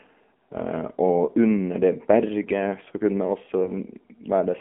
Og under det berget så kunne det også være det